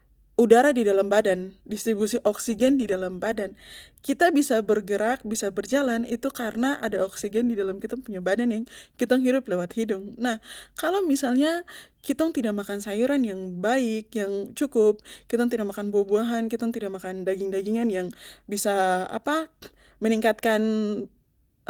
Udara di dalam badan distribusi oksigen di dalam badan kita bisa bergerak bisa berjalan itu karna ada oksigen di dalam kitong punya badan ini kitong hirup lewat hidung nah kalo misalnya kitong tidak makan sayuran yang baik yang cukup kitong tidak makan buah buahan kitong tidak makan daging dagingan yang bisa apa meningkatkan